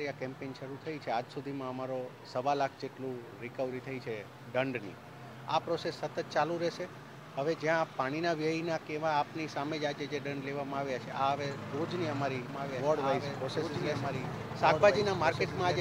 આ કેમ્પેઇન શરૂ થઈ છે આજ સુધીમાં અમારો સવા લાખ જેટલું રિકવરી થઈ છે દંડની આ પ્રોસેસ સતત ચાલુ રહેશે હવે જ્યાં પાણીના વ્યયના કેવા આપની સામે જ આજે જે દંડ લેવામાં આવ્યા છે આ હવે રોજની અમારી વોર્ડ વાઇઝ પ્રોસેસીસ રહેશે શાકભાજીના માર્કેટમાં આજે અમે ફર્યા ત્યાં પણ જે કચરો